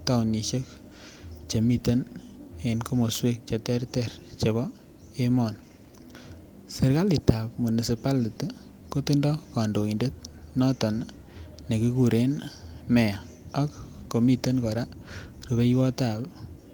taonisiek Che miten en komoswek Che terter chebo emoni serkalit ab municipality kotindoi kandoindet noton nekikuren meya ak komiten kora rubeiwotab